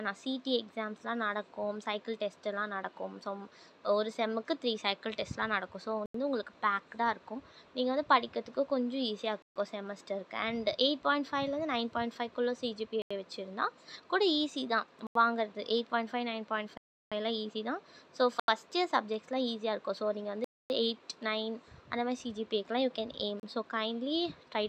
வேணாம் சிடி எக்ஸாம்ஸ்லாம் நடக்கும் சைக்கிள் டெஸ்ட்டெல்லாம் நடக்கும் ஸோ ஒரு செம்முக்கு த்ரீ சைக்கிள் டெஸ்ட்லாம் நடக்கும் ஸோ வந்து உங்களுக்கு பேக்டாக இருக்கும் நீங்கள் வந்து படிக்கிறதுக்கு கொஞ்சம் ஈஸியாக இருக்கும் செமஸ்டருக்கு அண்ட் எயிட் பாயிண்ட் ஃபைவ்லேருந்து நைன் பாயிண்ட் ஃபைவ்க்குள்ளே சிஜிபிஏ வச்சுருந்தா கூட ஈஸி தான் வாங்குறது eight point five nine point ஃபைவ்லாம் ஈஸி தான் ஸோ ஃபஸ்ட் இயர் சப்ஜெக்ட்ஸ்லாம் ஈஸியாக இருக்கும் ஸோ நீங்கள் நீங்கள் வந்து எயிட் நைன் அந்த மாதிரி சிஜிபிஏக்கெலாம் you can aim so kindly try